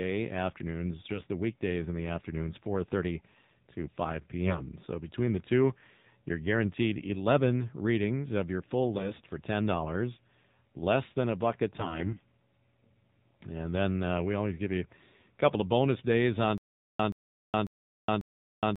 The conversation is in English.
afternoons, just the weekdays in the afternoons 4:30 to 5 p.m. So between the two, you're guaranteed 11 readings of your full list for $10, less than a buck a time. And then uh, we always give you couple of bonus days on